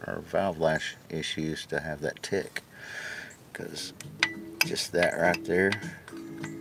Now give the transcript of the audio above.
or valve lash issues to have that tick. Because just that right there